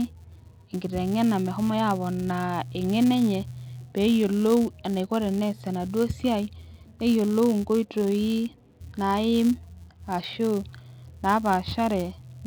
enkiteng' ena mehomoi aponaa eng'eno enye. pee eyiolou enaiko tenees enaduoo siai. neyiolou inkoitoi naaim ashu napaashare